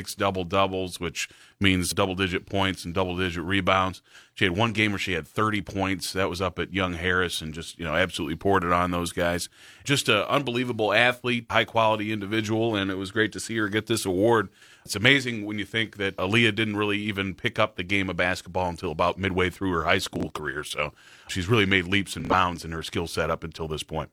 double doubles, which means double digit points and double digit rebounds. She had one game where she had 30 points. That was up at Young Harris and just, you know, absolutely poured it on those guys. Just an unbelievable athlete, high quality individual, and it was great to see her get this award. It's amazing when you think that Aaliyah didn't really even pick up the game of basketball until about midway through her high school career. So she's really made leaps and bounds in her skill set up until this point.